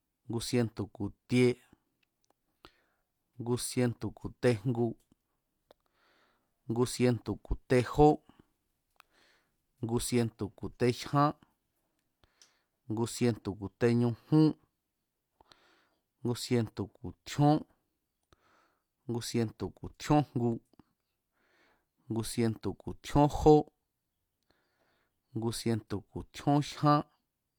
Ngu sientu̱ ku̱ tie ngu sientu̱ ku̱ tejngu, ngu sientu̱ ku̱ tejó, ngu sientu̱ ku̱ tejyán, ngu sientu̱ ku̱ teñujún, ngu sientu̱ ku̱ tjíón, ngu sientu̱ ku̱ tjíónjgu, ngu sientu̱ ku̱ tjíón jó, ngu sientu̱ ku̱ tjíón jyán,